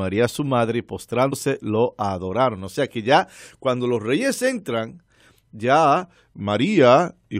María su madre y postrándose lo adoraron. O sea que ya cuando los reyes entran, ya María y